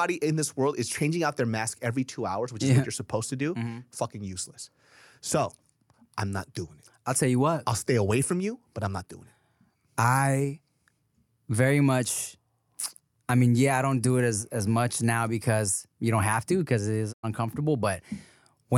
in this world is changing out their mask every two hours, which is yeah. what you're supposed to do, mm-hmm. fucking useless. So I'm not doing it. I'll tell you what. I'll stay away from you, but I'm not doing it. I very much I mean, yeah, I don't do it as as much now because you don't have to because it is uncomfortable, but